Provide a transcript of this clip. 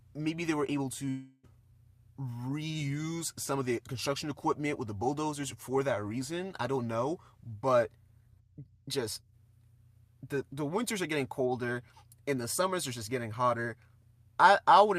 maybe they were able to reuse some of the construction equipment with the bulldozers for that reason. I don't know, but just the the winters are getting colder and the summers are just getting hotter. I I wouldn't